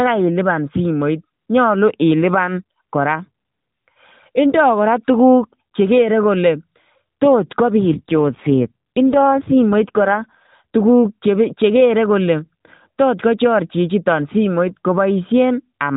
ilipan smoit. Nyolu ilipan kora. Indoi kora tuguk che kere kole tot kobit chorset. Indoi simoit kora tuguk chekere kole tot kochor chichito simoit koboisien